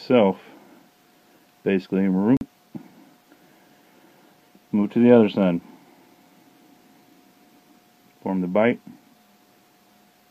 itself. Basically, move to the other side form the bite.